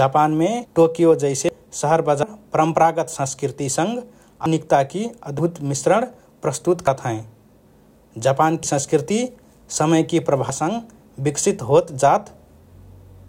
जापानमे टोक्यो जैसे शहरबजार परंपरागत संस्कृतिसँग आधुनिकताकि अद्भुत मिश्रण प्रस्तुत करत हएँ । जापानकि संस्कृति समयकि प्रवाहसँग विकसित होत जात